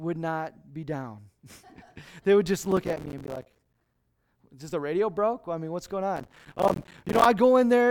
would not be down. they would just look at me and be like, is the radio broke? I mean, what's going on? Um, you know, I go in there